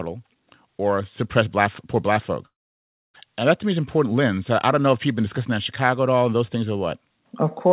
or suppress black, poor black folks. And that to me is an important lens. I don't know if you've been discussing that in Chicago at all, and those things are what? Of